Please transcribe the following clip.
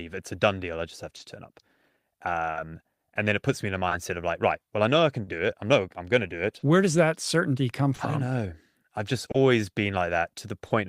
it's a done deal. I just have to turn up. Um, and then it puts me in a mindset of like, right, well, I know I can do it. I know I'm going to do it. Where does that certainty come from? I don't know. I've just always been like that to the point